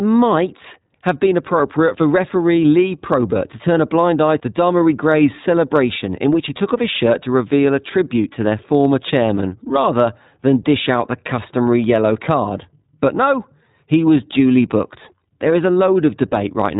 might have been appropriate for referee Lee Probert to turn a blind eye to Demarai Gray's celebration, in which he took off his shirt to reveal a tribute to their former chairman, rather than dish out the customary yellow card. But no, he was duly booked. There is a load of debate right